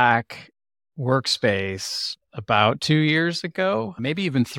Slack workspace about two years ago, maybe even